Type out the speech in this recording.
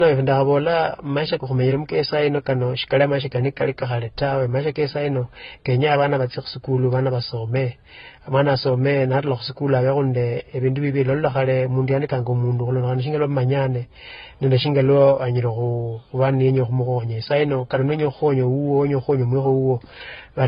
bi ndakhabola mumaisha ka khumenyeromo haya sana kano sikara amaisha kali ka khale tawe maisha ke sahino kenya abana batsie khusikulu abana basome abana abasome narura khuusikula abakho nende ebendo bubie. Nolala khale mundu yaandikanga omundu kholondokhananga shingana buso mumanyani nende shinga lwo anyola khuba nienye khumukhonya. Sairo kato noenya khukhonya wuwo nomba mukhauwowa